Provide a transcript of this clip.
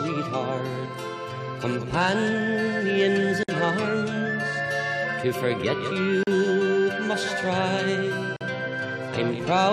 sweetheart, companions in arms. To forget you must try. I'm